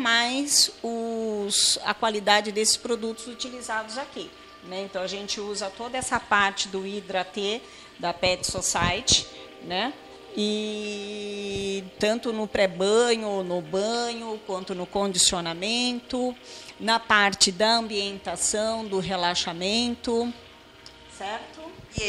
mais os, a qualidade desses produtos utilizados aqui. Né? Então a gente usa toda essa parte do Hydra T da Pet Society, né? E tanto no pré-banho, no banho, quanto no condicionamento na parte da ambientação, do relaxamento, certo? E